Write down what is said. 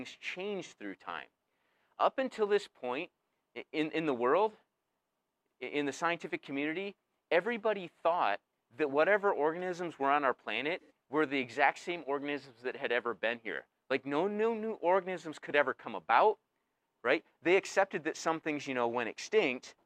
change through time. Up until this point in, in the world, in the scientific community, everybody thought that whatever organisms were on our planet were the exact same organisms that had ever been here. Like no new new organisms could ever come about, right? They accepted that some things, you know, went extinct,